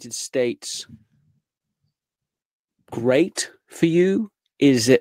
States great for you? Is it there's